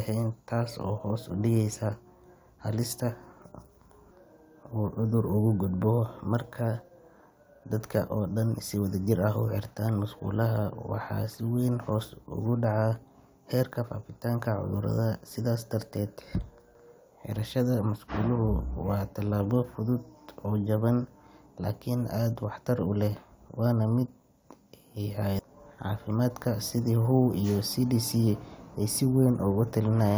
lehen, taas oo hos udigeysa halista oo cudur ogugudbo, dadka oo dan si wadajir musqulaha waxa si wen ogudaca herka, sidas darded muaquluhu wa talabo fudud oo faido badan lakin wahtar uleh iyo lamid ah si wen ogutarman.